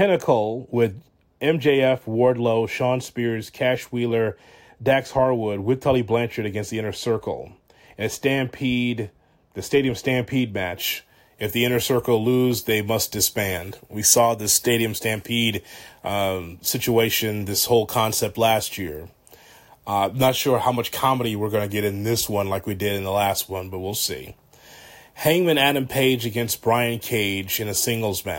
Pinnacle with MJF, Wardlow, Shawn Spears, Cash Wheeler, Dax Harwood with Tully Blanchard against the Inner Circle. And a Stampede, the Stadium Stampede match if the inner circle lose, they must disband. We saw this stadium stampede um, situation, this whole concept last year. Uh, not sure how much comedy we're going to get in this one, like we did in the last one, but we'll see. Hangman Adam Page against Brian Cage in a singles